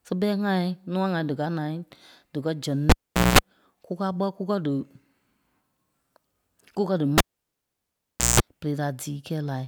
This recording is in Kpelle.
So ɓɛ́i ŋai nûa ŋa díkaa naai, díkɛ zɛŋ kúkaa ɓɛ́ kú kɛ́ dí kú kɛ́ dí berei da tíi kɛ̂i lai.